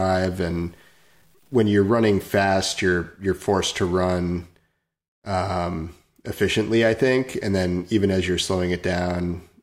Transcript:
drive, and when you're running fast, you're you're forced to run um, efficiently, I think. And then even as you're slowing it down,